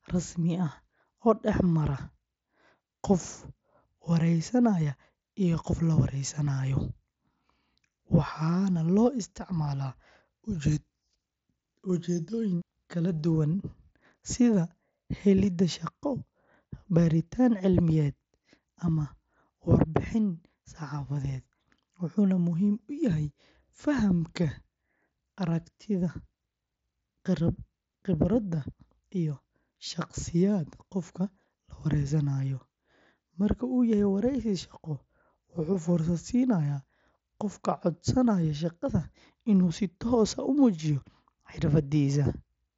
rasmi ah kamara qof wareysanaya iyo qof lawareysanayo, waxana lo isticmala ujedoyin kala duwan sitha helida shaqo baritan cilmiyeed iyo warbixin wuxuna muhiim u yahay fahamka aragtidha qibraada iyo shaq siyaad qofka wareysanayo, waresi shaqo waxee fursaad sinayo in u si tos ah umujineysa